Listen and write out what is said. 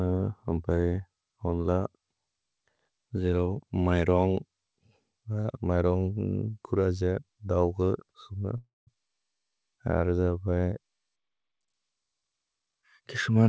अम्पए ओन्ल JO मय्रोन्ग्, मय्रोन्ग् कुर जे दव्ग। अर्ज बै, किसुमन्